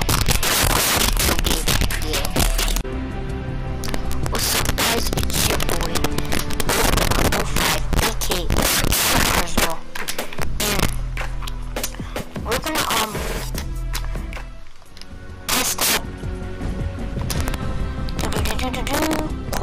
high quality kill game. Yeah. What's up, guys? It's your boy, World Gunner 05, aka Chad Carswell, and we're gonna um test out do do do